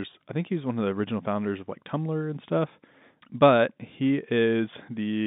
I think he was one of the original founders of like Tumblr and stuff. But he is the